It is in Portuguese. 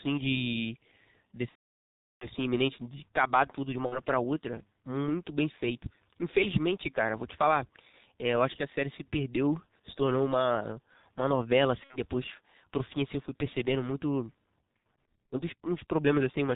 assim de desse, assim iminente de acabar tudo de uma pra outra muito bem feito. Infelizmente, cara, vou te falar, é, eu acho que a série se perdeu, se tornou uma uma novela assim depois pro fim assim eu fui percebendo muito muitos uns problemas assim, umas